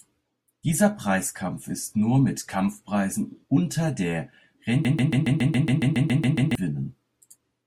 Dieser Preiskampf ist nur mit Kampfpreisen unter der gewinnen.